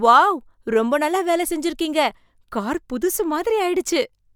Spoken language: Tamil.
வாவ்! ரொம்ப நல்லா வேலை செஞ்சிருக்கீங்க. கார் புதுசு மாதிரி ஆயிடுச்சு!